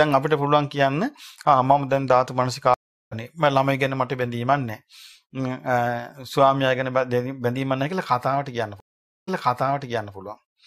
දැන් අපිට පුළුවන් කියන්න මම දැන් ධාතු මනසි කාරි වඩනේ ම ළමයි ගැන මට බැඳීමන්නේ. ස්වාමයා ගැන බැඳීමන්න කියල කතාවට කියන්න පුළුවන්.